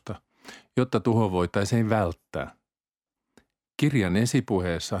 – jotta tuho voitaisiin välttää. Kirjan esipuheessa